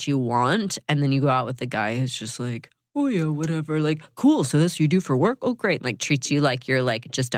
you want and then you go out with the guy who's just like oh yeah whatever like cool so this you do for work oh great like treats you like you're like just a